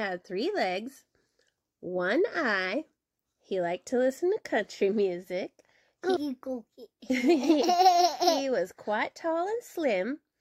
had three legs, one eye. He liked to listen to country music. Cookie, cookie. he, he was quite tall and slim.